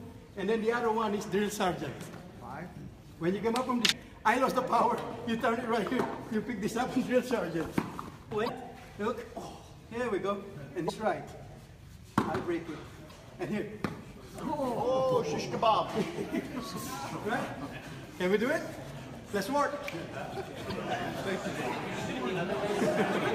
And then the other one is drill sergeant. When you come up from the I lost the power. You turn it right here. You pick this up and drill it. Why Look. Oh, we go. And he's right. I'll break it. And here. Oh, oh shish kebab. right? Can we do it? Let's work.